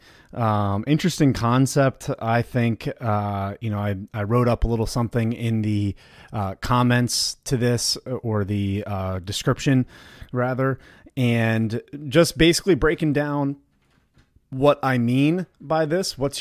Um, interesting concept. I think, uh, you know, I, I wrote up a little something in the uh, comments to this uh, or the uh, description, rather, and just basically breaking down what I mean by this. What's